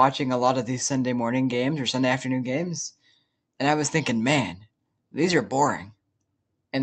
watching a lot of these Sunday morning games or Sunday afternoon games, and I was thinking, man, these are boring. And